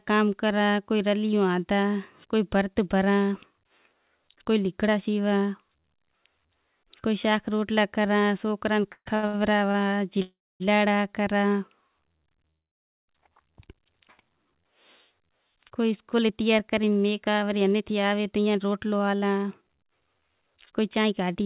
ماں را بئے سوکرا ان ترن سوکریں سیں اسکول زائیسے منڈی میں رہی سے آدمی موالی سے شراب پیوے سے۔ ماں را نانہاں نانہا سوکراں سیں گھرے زائے روٹلا گھڑیش۔ ماں رو بھائی ہیک